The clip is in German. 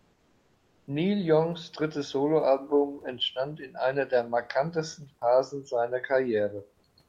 Neil Youngs drittes Soloalbum entstand in einer der markantesten Phasen seiner Karriere.